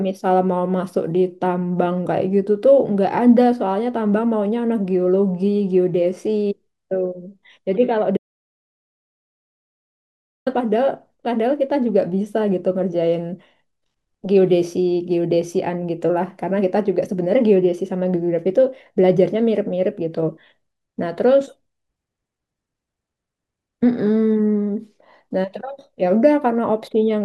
misal mau masuk di tambang kayak gitu tuh nggak ada soalnya tambang maunya anak geologi geodesi gitu. jadi kalau banget padahal padahal kita juga bisa gitu ngerjain geodesi geodesian gitulah karena kita juga sebenarnya geodesi sama geografi itu belajarnya mirip-mirip gitu nah terus mm-mm. nah terus ya udah karena opsinya